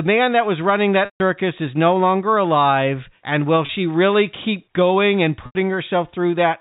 man that was running that circus is no longer alive. And will she really keep going and putting herself through that